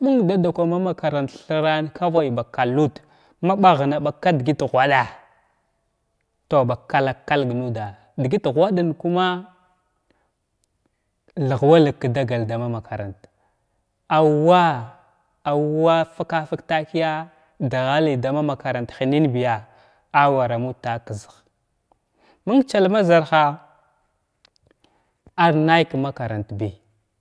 məng dada kwa ma makarant thran kaway ba kalud ma ɓaghəna ɓag ki dəgət ghwaɗa tow ba kalag kalg nuda dəgət ghwaɗan kuma thathwaləg dagal dama makaranta awa awa fkafik takəya daghələy dama makarant hənan biya awara mudta kshgha məng tkadma zarha ar nay k makarantbiya